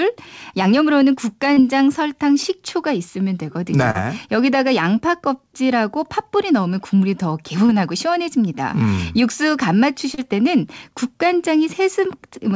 양념으로는 국간장, 설탕, 식초가 있으면 되거든요. 네. 여기다가 양파 껍질하고 팥불이 넣으면 국물이 더 개운하고 시원해집니다. 음. 육수 간 맞추실 때는 국간장이 세, 스, 뭐,